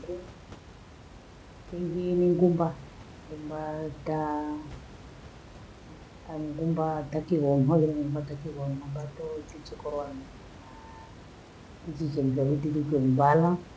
kingine ni kwenda gumootaa anipenda atakile anhadhi atakibhona, mbate tichokolani naaa ichichemjaleti kikondawa,